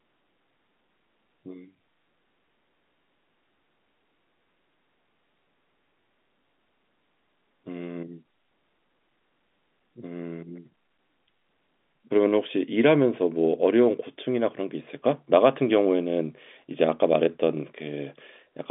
음, 음, 음. 그러면 혹시 일하면서 뭐 어려운 고충이나 그런 게 있을까? 나 같은 경우에는 이제 아까 말했던 그 약간